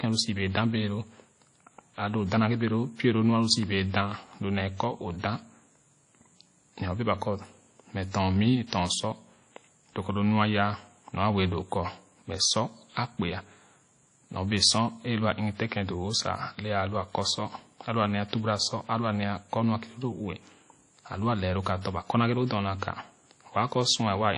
kén o sii wɛɛ da loo alo o danaghe bee loo lo nu é o sü bee da nee kɔ o dah nyo bee ba kɔ mɛ tɔn nii tɔn sɔ doo kɔ lo. nu àya a wɛɛ doo kɔ mɛ sɔ a kpeah nyo bee sor alua igi tènkèn doo wo sa é alo a kɔ sɔ alua tubara. Sɔ alua nee a kɔ nɔ’a kii loo lo ue a lu a lee lo ka tɔ̄ ba kɔ naghe lo doma ka waa kɔ o sua waa